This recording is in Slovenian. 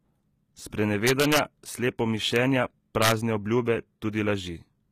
Sprenevedanja, slepomišenja, prazne obljube, tudi laži.